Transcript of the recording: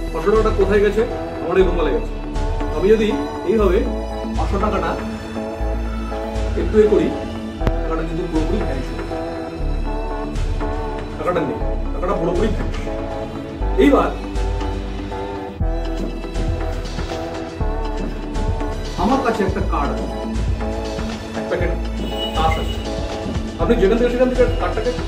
পাঁচশো টাকাটা কোথায় গেছে আমার এই রুমালে গেছে আমি যদি এইভাবে পাঁচশো টাকাটা একটু এ করি ওটা নি। ওটা বড় বড়। এইবার আমার কা 切 টা কাট। সেকেন্ড। আসছি। আমি জগতদেবকে কাটতে কাটতে